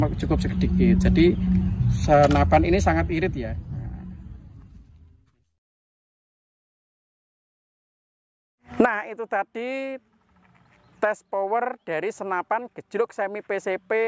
cukup sedikit. Jadi senapan ini sangat irit ya. itu tadi tes power dari senapan gejluk semi PCP